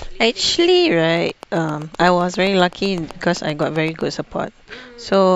actually right um I was very lucky because I got very good support so